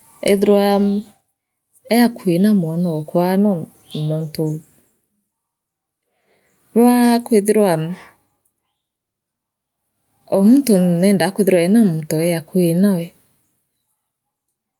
ai akui na mwanokwa noo noontu bwaa kwithirwa oo muntu nendaaa kwithirwa eena muntu ee akui nawe